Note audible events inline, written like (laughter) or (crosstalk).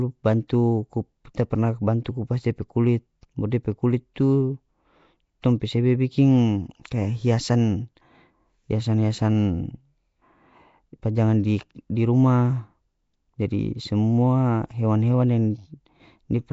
bantu (hesitation) ta pernah bantu kupas dia pe kulit batu dia pe kulit tu tong pe sebe biking kaya hiasan hiasan hiasan pajangan di di rumah jadi semua hewan-hewan yang dia